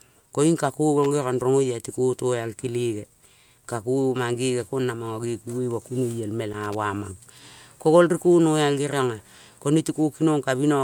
koing ka ko gol genong rong. Oyate ko toal kelenge ka ko gol mangene kong na mongo nge kunoi mo kumoi pel mela ua mang. Ko gol re ko noal genong nga. Ko ne te ko kinong kabinongo